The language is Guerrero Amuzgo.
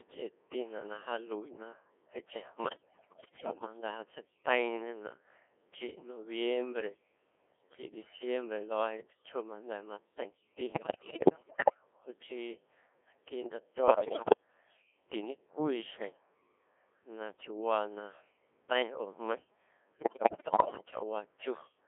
mamachꞌeetinaꞌ na jaaluiꞌ na jeeⁿcheⁿ jmeiⁿꞌ chjo chjoo majnda̱ jaatseiteiiiⁿñenaꞌ chiꞌ noviembre chiꞌ diciembre luaaꞌ chjo chjoo majnda̱ mateiⁿti machꞌeenaꞌ joꞌ chii naquiiꞌ ndaatyuaaya tiñecwii xjeⁿ na chiuuwaa na teiⁿ oo jmeiⁿꞌ na tando̱o̱ꞌa naquiiꞌ chawaa chu